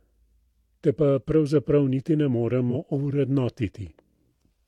Te pa pravzaprav niti ne moremo ovrednotiti.